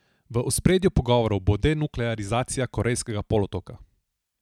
V ospredju pogovorov bo denuklearizacija Korejskega polotoka.